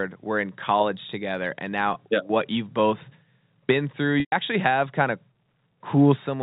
were in college together, and now yeah. what you've both been through, you actually have kind of cool, similar